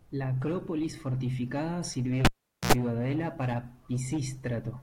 La Acrópolis fortificada sirvió ciudadela para Pisístrato.